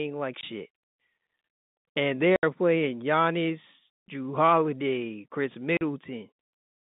like shit. And they are playing Giannis, Jrue Holiday, Khris Middleton,